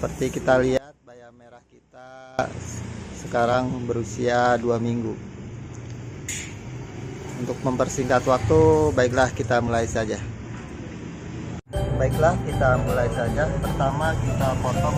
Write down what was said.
Seperti kita lihat bayam merah kita sekarang berusia 2 minggu. Untuk mempersingkat waktu, baiklah kita mulai saja. Baiklah, kita mulai saja. Pertama kita potong